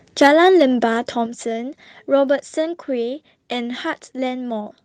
Jalan Lembah Thomson Robertson Quay and Heartland Mall